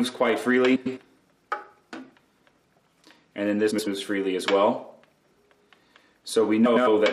quite freely. And then this moves freely as well. So we know that